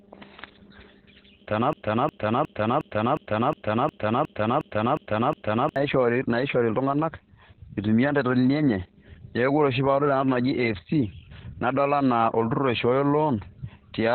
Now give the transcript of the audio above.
Tenadol naishori iltung'anak, itumia intaitolini enye, neeku ore oshi padol enatoki naji AFC, nadol enaa olturrur oishooyo loan,